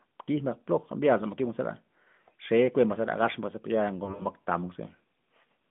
kij mbay popa mbye lozo kij mbak zera xe kue mbay zera gax mbak za ya' ngolo mbak ta mbak ze.